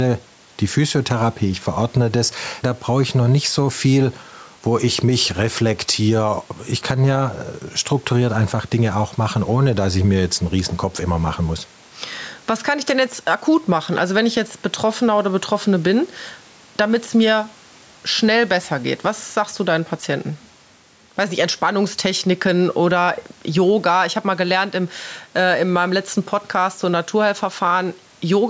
die Physiotherapie, ich verordne das. Da brauche ich noch nicht so viel wo ich mich reflektiere. Ich kann ja äh, strukturiert einfach Dinge auch machen, ohne dass ich mir jetzt einen Riesenkopf immer machen muss. Was kann ich denn jetzt akut machen? Also wenn ich jetzt Betroffener oder Betroffene bin, damit es mir schnell besser geht. Was sagst du deinen Patienten? Weiß nicht, Entspannungstechniken oder Yoga. Ich habe mal gelernt im, äh, in meinem letzten Podcast so Naturheilverfahren. Yoga